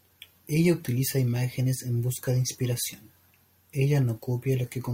Ella utiliza imágenes en busca de inspiración, ella no copia lo que